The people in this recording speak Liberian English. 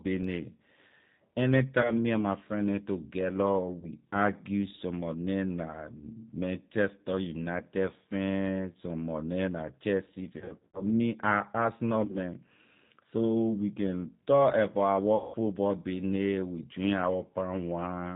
bayney anytime me and my friend neh together we argue some mor neh la manchester united fan some mor neh la chelsea fan but me I arsenal man so we can talk abor our football bayney we drink our palm wine